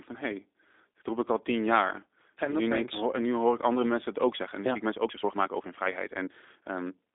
van, hé, hey, dat roep ik al tien jaar. En, nu, hoor, nu, hoor ik andere mensen het ook zeggen. En ja. zie ik mensen ook zich zorgen maken over hun vrijheid. En ehm,